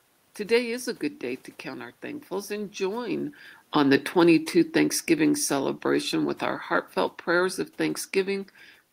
Today is a good day to count our thankfuls and join on the 22 Thanksgiving celebration with our heartfelt prayers of thanksgiving